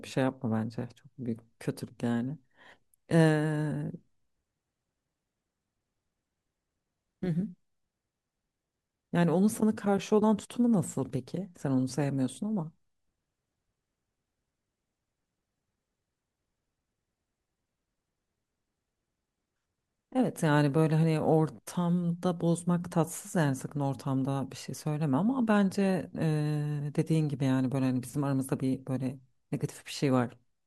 bir şey yapma bence çok büyük kötülük yani. Ee, hı hı. Yani onun sana karşı olan tutumu nasıl peki? Sen onu sevmiyorsun ama. Evet yani böyle hani ortamda bozmak tatsız yani sakın ortamda bir şey söyleme ama bence e, dediğin gibi yani böyle hani bizim aramızda bir böyle negatif bir şey var